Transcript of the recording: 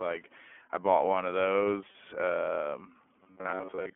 like I bought one of those, um, and I was like,